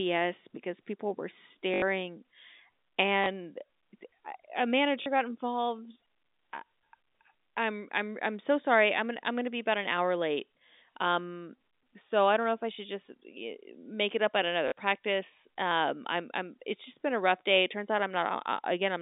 CVS because people were staring and a manager got involved. Uh, I, am I'm I'm so sorry. I'm gonna I'm gonna be about an hour late. Um, so I don't know if I should just make it up at another practice. Um, I'm I'm it's just been a rough day. It turns out I'm not uh, again. I'm